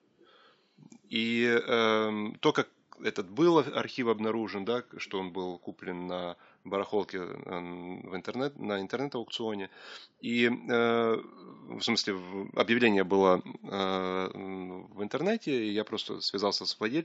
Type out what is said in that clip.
И э, то, как этот был архив обнаружен, да, что он был куплен на барахолке э, в интернет, на интернет-аукционе. И, э, в смысле, объявление было э, в интернете, и я просто связался с владельцами